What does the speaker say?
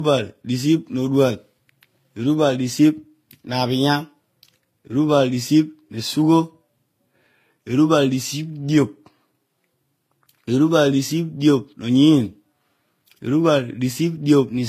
no odual eru disibh neesugho erubal disibh diobh, erubal disibh diobh noogiin erubal disibh diobh